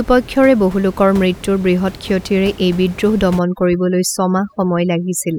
পক্ষৰে বহু লোকৰ মৃত্যুৰ বৃহৎ ক্ষতিৰে এই বিদ্ৰোহ দমন কৰিবলৈ ছমাহ সময় লাগিছিল।